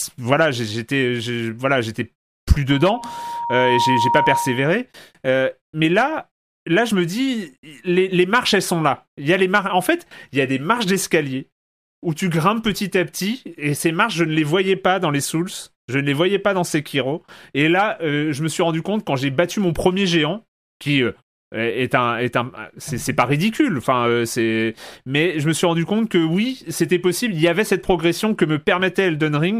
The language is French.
voilà, j'étais, voilà, j'étais plus dedans. Euh, j'ai pas persévéré. Euh, mais là, là, je me dis, les, marches, elles sont là. Il y a les En fait, il y a des marches d'escalier où tu grimpes petit à petit. Et ces marches, je ne les voyais pas dans les Souls. Je ne les voyais pas dans Sekiro. Et là, euh, je me suis rendu compte quand j'ai battu mon premier géant, qui, euh, est un, est un c'est pas ridicule. Enfin, euh, c'est. Mais je me suis rendu compte que oui, c'était possible. Il y avait cette progression que me permettait Elden Ring